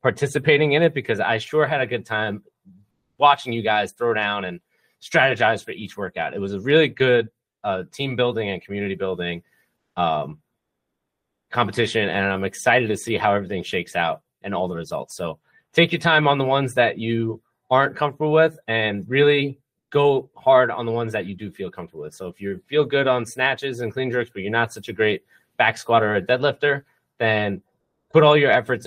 participating in it because I sure had a good time watching you guys throw down and strategize for each workout. It was a really good uh, team building and community building um, competition, and I'm excited to see how everything shakes out and all the results. So take your time on the ones that you aren't comfortable with, and really go hard on the ones that you do feel comfortable with. So if you feel good on snatches and clean jerks, but you're not such a great back squatter or deadlifter, then put all your efforts